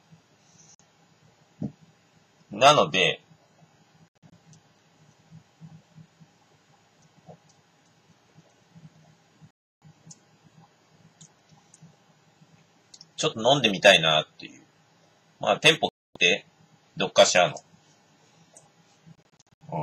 ん。なので、ちょっと飲んでみたいなっていう。まあ、店舗定。どっかしらの。うん。